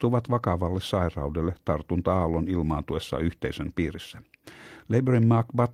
vakavalle sairaudelle tartunta-aallon ilmaantuessa yhteisön piirissä. Labourin Mark Butler